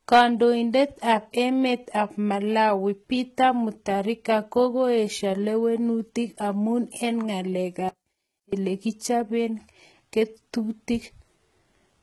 Kandoidet ap emet ap Malawi ,Peter Mutharika koeshaa leweutin emun eng galek elekichapen ketutik